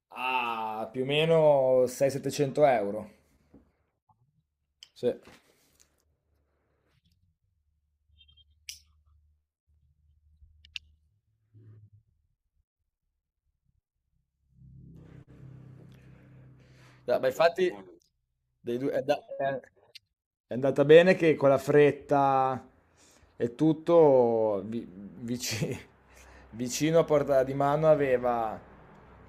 Ah, più o meno 600-700 euro. Sì. Da- ma infatti, dei due, è, da- è- è andata bene che con la fretta e tutto, vi- vici- vicino a portata di mano aveva,